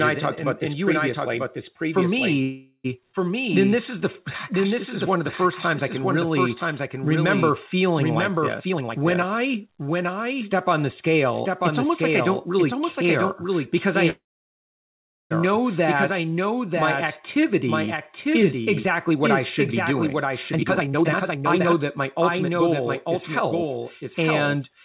and and and you and I talked about this previously. For me, then this is the gosh, this is one of the first times I can really remember feeling like this. When I step on the scale, it's almost like I don't really care because I know that my activity is exactly what I should be doing. And because I know that, I know that my ultimate goal is health. And